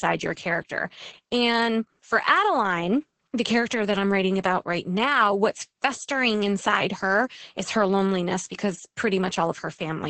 inside your character. And for Adeline, the character that I'm writing about right now, what's festering inside her is her loneliness because pretty much all of her family